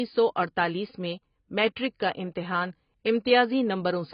سو اڈتالیس میں میٹرک کا امتحان امتیازی نمبروں